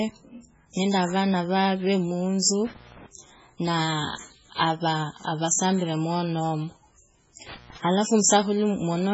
avana mutsu naa avasambira mwonovo alafu musakhule unoyo